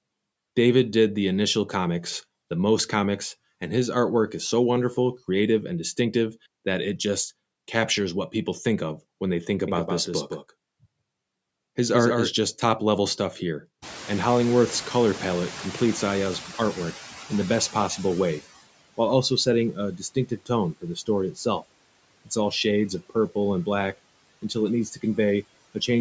David did the initial comics, the most comics, and his artwork is so wonderful, creative, and distinctive that it just captures what people think of when they think about this book. His art is just top level stuff here, and Hollingworth's color palette completes Aya's artwork in the best possible way, while also setting a distinctive tone for the story itself. It's all shades of purple and black until it needs to convey a change